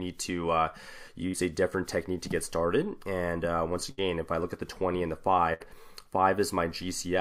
need to uh, use a different technique to get started. And uh, once again, if I look at the 20 and the 5, 5 is my GCF,